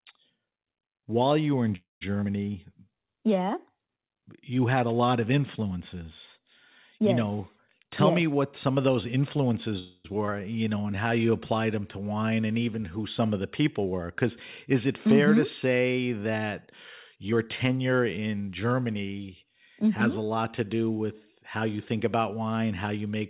while you were in Germany, yeah, you had a lot of influences. Yes. You know, tell yes. me what some of those influences were, you know, and how you applied them to wine and even who some of the people were cuz is it fair mm-hmm. to say that your tenure in Germany mm-hmm. has a lot to do with how you think about wine, how you make